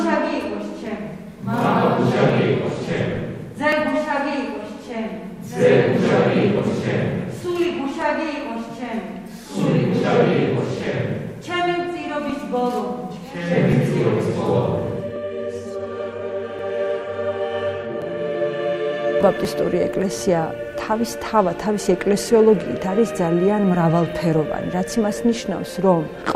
იყოს ჩემი. სული მშავი იყოს ჩემი. ჩემი მწირობის ბოლო. ჩემი მწირობის ბოლო. ბაპტისტური ეკლესია თავის თავა, თავისი ეკლესიოლოგიით არის ძალიან მრავალფეროვანი, რაც იმას ნიშნავს, რომ